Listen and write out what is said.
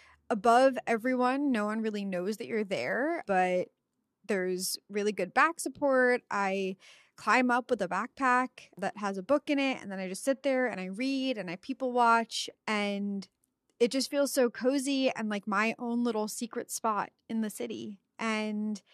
above everyone. No one really knows that you're there, but there's really good back support. I climb up with a backpack that has a book in it, and then I just sit there and I read and I people watch. And it just feels so cozy and like my own little secret spot in the city. And